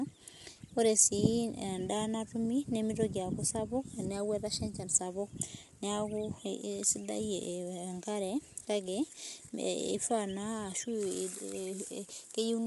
ore sii doi endaa natumi nimitoki sii aaku sapuk naa keyiou